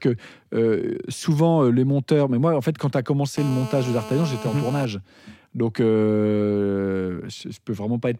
que euh, souvent euh, les monteurs, mais moi en fait quand tu as commencé le montage de D'Artagnan, j'étais en mhm. tournage. Donc euh, je, ne peux vraiment pas être